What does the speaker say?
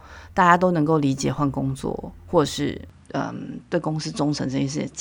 大家都能够理解换工作，或是。嗯，对公司忠诚这件事的